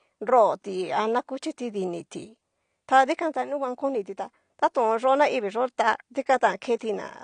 nroti ana kuchiti diniti ta dikan ta nunguan koniti tá tatón yó naivii yó tá dika tan keti na